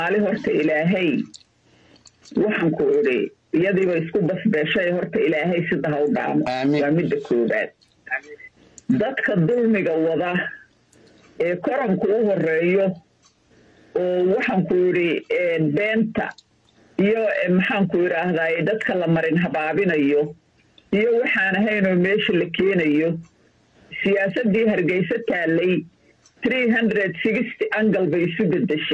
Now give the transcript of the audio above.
horta ilaahay waxaan ku idhi iyadiiba isku basbeeshay horta ilaahay sida ha u dhaamo waa midda koobaad dadka dulmiga wada ee koranku u horeeyo oo waxaan ku idhi beenta iyo maxaanku idhaahdaay dadka la marin habaabinayo iyo waxaan ahayn oo meesha la keenayo siyaasadii hargeysa taalay angal bay isu bedeshay